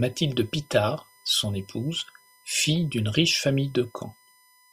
Mathilde Pitard, son épouse, fille d’une riche famille de Caen.